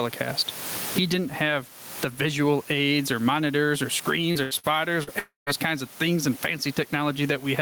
telecast. He didn't have the visual aids or monitors or screens or spiders or those kinds of things and fancy technology that we